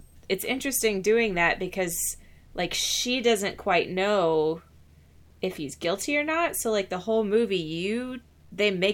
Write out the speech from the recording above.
it's interesting doing that because like she doesn't quite know if he's guilty or not. So like the whole movie you they make